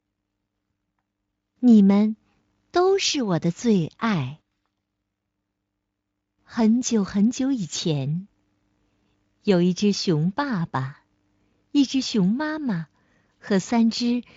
你们都是我的最爱。很久很久以前，有一只熊爸爸，一只熊妈妈。和三只